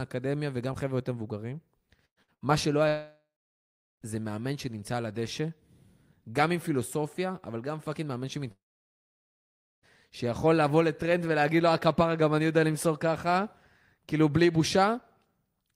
מהאקדמיה וגם חבר'ה יותר מבוגרים. מה שלא היה זה מאמן שנמצא על הדשא, גם עם פילוסופיה, אבל גם פאקינג מאמן שמתמסר שיכול לבוא לטרנד ולהגיד לו, הכפרה, אה, גם אני יודע למסור ככה, כאילו בלי בושה.